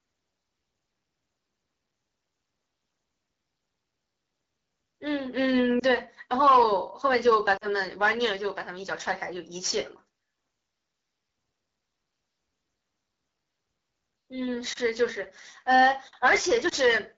嗯嗯，对，然后后面就把他们玩腻了，就把他们一脚踹开，就遗弃了嘛。嗯，是就是，呃，而且就是